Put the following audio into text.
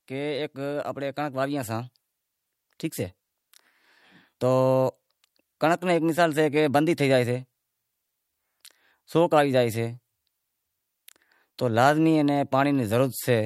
ایک آنپڑے کنڑنک وانویاں ساں ٹھیک سے، کنڑنک میں ایک مثال سے بندی تھے زائی سے سوک آوی زائیسے، تو لازمی اے پانڑی ری ضرورت سے،